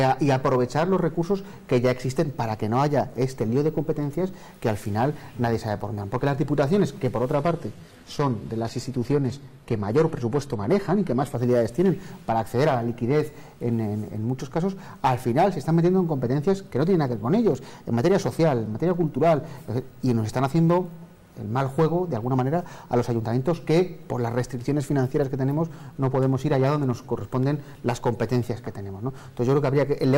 y, aprovechar los recursos que ya existen para que no haya este lío de competencias que al final nadie sabe por dónde. Porque las diputaciones, que por otra parte son de las instituciones que mayor presupuesto manejan y que más facilidades tienen para acceder a la liquidez en, muchos casos, al final se están metiendo en competencias que no tienen nada que ver con ellos, en materia social, en materia cultural, y nos están haciendo el mal juego, de alguna manera, a los ayuntamientos que, por las restricciones financieras que tenemos, no podemos ir allá donde nos corresponden las competencias que tenemos. Entonces yo creo que habría que... El